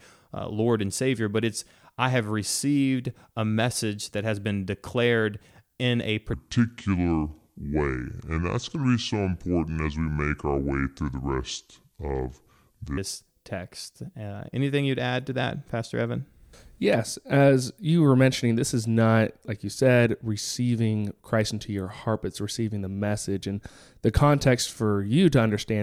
uh, Lord and Savior, but it's I have received a message that has been declared in a particular way. And that's going to be so important as we make our way through the rest of this text. Uh, anything you'd add to that, Pastor Evan? Yes, as you were mentioning, this is not, like you said, receiving Christ into your heart, but it's receiving the message. And the context for you to understand